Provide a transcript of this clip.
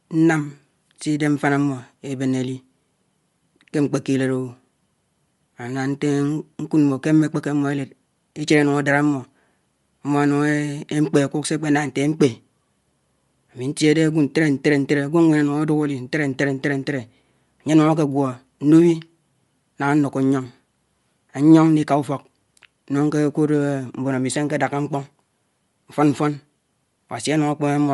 nnám si dẽ mfáná ánò èbènè li kẽ mkpèkè ĩlèd o. áná nté nkiid ké mmé kpèkè ámmò ilèd échid ányùñ ádád ámmò ámmò énúñ èmkpè ákùk kpè ná ntè émkpé ámi ntie dé gwó ntèdè. ntèdè. ntèdè. ntèdè ágwò nwén ánúñ ádùk ádi ntédè. ntèdè. ntèdè. ntèdè ányè ánuk ákè gwó ndùbi nángá nnùkó nyióñ. ányióñ ndi ká ufók núñ nké kùd mmón ámi sé nké dáká mkpóñ mfón mfón awasi ánúñ ákpèmè ámmò